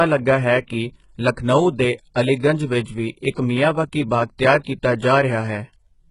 ਲਗਾ ਹੈ ਕਿ ਲਖਨਊ ਦੇ ਅਲੀਗੰਜ ਵਿੱਚ ਵੀ ਇੱਕ ਮਿਆਵਾਕੀ ਬਾਗ਼ ਤਿਆਰ ਕੀਤਾ ਜਾ ਰਿਹਾ ਹੈ।